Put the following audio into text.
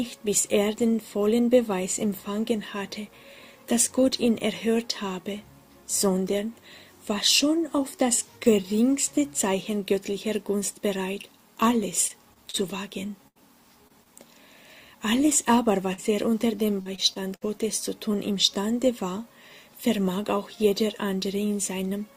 nicht, bis er den vollen Beweis empfangen hatte, dass Gott ihn erhört habe, sondern war schon auf das geringste Zeichen göttlicher Gunst bereit, alles zu wagen. Alles aber, was er unter dem Beistand Gottes zu tun imstande war, vermag auch jeder andere in seinem